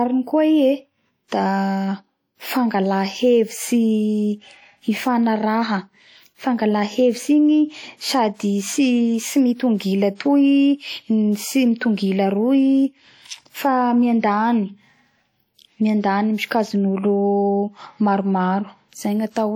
rariny koa i e da fangala hevitsy ifanaraha fangala hevitsy igny i sady tsy mitongila atoy tsy mitongila aroy fa miandany miandany amy sokajinolo maromaro zay no atao